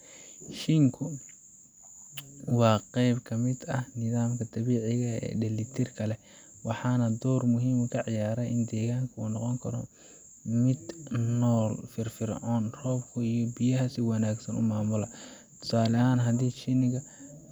Shiinku waa qayb ka mid ah nidaamka dabiiciga ah ee isu dheelitirka leh, waxana ay door muhiim ah ka ciyaaraan sidii deegaanka u noqon lahaa mid nool, firfircoon, oo roobka iyo biyaha si wanaagsan u maamula. Tusaale ahaan, haddii shiinka